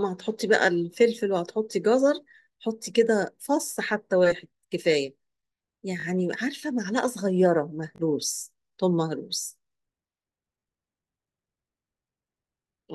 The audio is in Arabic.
هتحطي بقى الفلفل وهتحطي جزر حطي كده فص حتى واحد كفاية يعني عارفة معلقة صغيرة مهروس ثوم مهروس